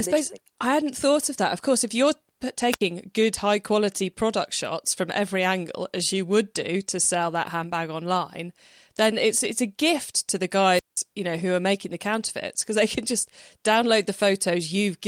literally. suppose I hadn't thought of that. Of course, if you're taking good high quality product shots from every angle as you would do to sell that handbag online then it's it's a gift to the guys you know who are making the counterfeits because they can just download the photos you've